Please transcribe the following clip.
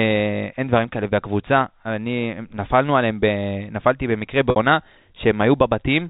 אה, אין דברים כאלה. והקבוצה, אני, נפלנו עליהם, נפלתי במקרה בעונה, שהם היו בבתים